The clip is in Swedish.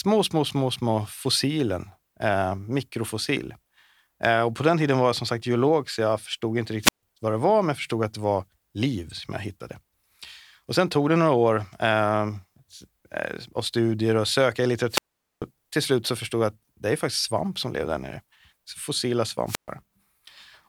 små, små, små, små fossilen, eh, mikrofossil. Och på den tiden var jag som sagt geolog, så jag förstod inte riktigt vad det var, men jag förstod att det var liv som jag hittade. Och sen tog det några år eh, av studier och söka i litteratur till slut så förstod jag att det är faktiskt svamp som lever där nere. Fossila svampar.